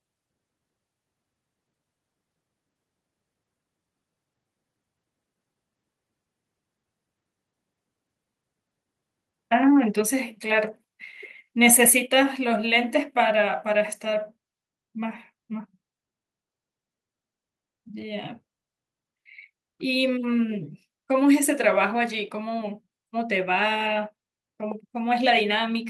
Ah, entonces, claro, necesitas los lentes para, para estar más, más. Ya. ¿Y mm, cómo es ese trabajo allí? ¿Cómo, cómo te va? ¿Cómo, cómo es la dinámica?